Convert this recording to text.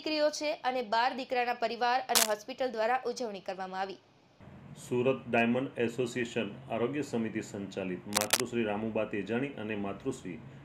દીકરીઓ છે અને બાર દીકરાના પરિવાર અને હોસ્પિટલ દ્વારા ઉજવણી કરવામાં આવી સુરત ડાયમંડ એસોસિએશન આરોગ્ય સમિતિ સંચાલિત માતૃશ્રી રામુબા તેજાણી અને માતૃશ્રી